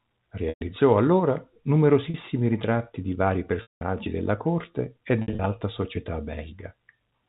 Realizzò allora numerosissimi ritratti di vari personaggi della corte e dell'alta società belga.